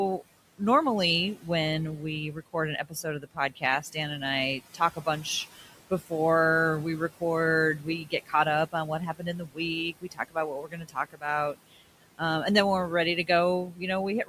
normally when we record an episode of the podcast, Dan and I talk a bunch before we record. We get caught up on what happened in the week. We talk about what we're going to talk about. Um, and then when we're ready to go, you know, we hit